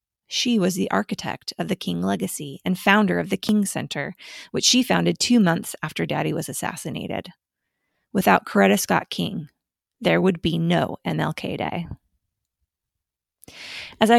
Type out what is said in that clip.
She was the architect of the King legacy and founder of the King Center, which she founded two months after Daddy was assassinated. Without Coretta Scott King, there would be no MLK Day. As I